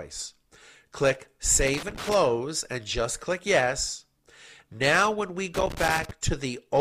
Click Save and Close and just click Yes. Now when we go back to the